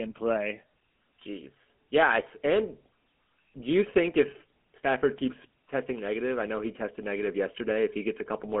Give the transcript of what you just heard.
in play. Jeez. Yeah. I, and do you think if Stafford keeps testing negative, I know he tested negative yesterday. If he gets a couple more